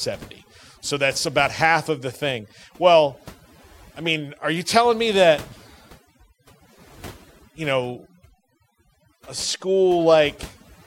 70. So that's about half of the thing. Well, I mean, are you telling me that? You know, a school like